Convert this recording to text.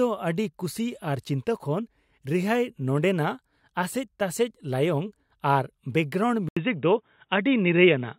ᱫᱚ ᱟᱹᱰᱤ ᱠᱩᱥᱤ ᱟᱨ ᱪᱤᱱᱛᱟᱹ ᱠᱷᱚᱱ ᱨᱤᱦᱟᱹᱭ, ᱱᱚᱸᱰᱮ ᱱᱟᱜ ᱟᱥᱮᱡ ᱛᱟᱥᱮᱡ ᱞᱟᱭᱚᱝ ᱟᱨ ᱵᱮᱠᱜᱨᱟᱣᱩᱱᱰ ᱢᱤᱣᱡᱤᱠ ᱫᱚ ᱟᱹᱰᱤ ᱱᱤᱨᱟᱹᱭᱟᱱᱟᱜ